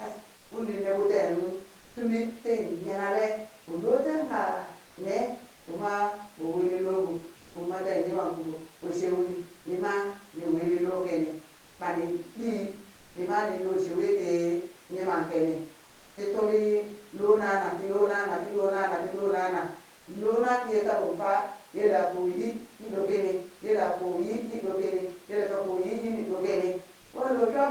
urni neɓo ten tumi ti yinale ɓo loten kane ɓoma ɓo wili loɓo ɓoma mo maten yiman kiɓo ɓo sheuni nima ni wili lo kini ɓani ɗi nima ninlo shewe ti yimam kini ti tuli ti lonana ti lonana ti lonana ti lonana lona kiye taɓon faa yela ko yi yi ɗo kini yela ko yi yi ɗo kini yel kako yi yini ɗo kini wa lo shwa